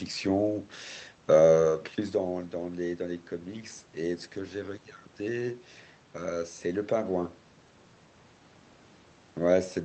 science-fiction, euh, plus dans, dans les, dans les comics. Et ce que j'ai regardé, euh, c'est Le Pingouin. Ouais, c'est